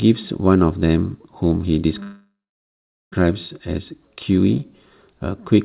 gives one of them whom he describes as queer A quick